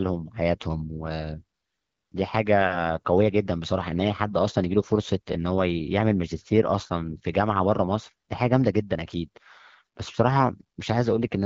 وحياتهم ودي حاجة قوية جدا بصراحة إن أي حد أصلا يجيله فرصة إن هو ي- يعمل ماجستير أصلا في جامعة بره مصر دي حاجة جامدة جدا أكيد بس بصراحة مش عايز أقولك إن